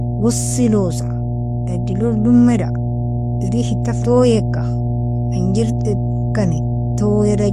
waselosa, edilog domeda erin hita toieka manjerkani toida